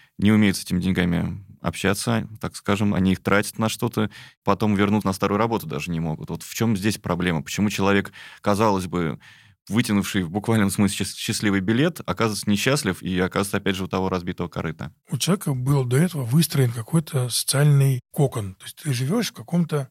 не умеют с этими деньгами общаться, так скажем, они их тратят на что-то, потом вернуться на старую работу даже не могут. Вот в чем здесь проблема? Почему человек, казалось бы, вытянувший в буквальном смысле счастливый билет, оказывается несчастлив и оказывается, опять же, у того разбитого корыта. У человека был до этого выстроен какой-то социальный кокон. То есть ты живешь в каком-то